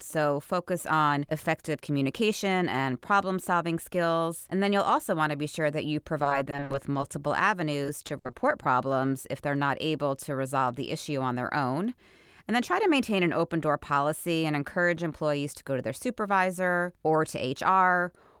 So, focus on effective communication and problem solving skills. And then you'll also want to be sure that you provide them with multiple avenues to report problems if they're not able to resolve the issue on their own. And then try to maintain an open door policy and encourage employees to go to their supervisor or to HR